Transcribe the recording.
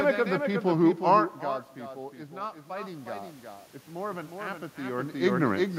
the dynamic of the people who aren't God's people is not fighting God. It's more of an apathy or an ignorance.